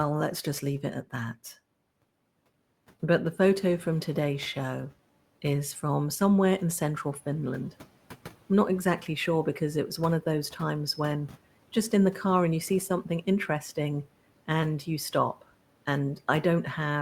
let's just leave it at that. But the photo from today's show is from somewhere in central Finland. I'm not exactly sure because it was one of those times when just in the car and you see something interesting and you stop. And I don't have